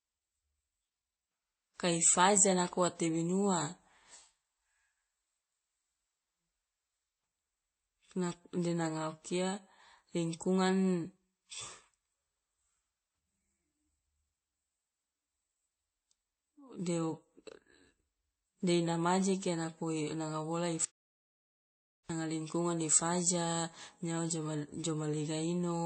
kai faja nako wa tebin ua, nak de nanga o kia lingkungan de o de ina majeke nako i nanga wola i nanga lingkungan i faja, nyawa jo mal- jo malega ino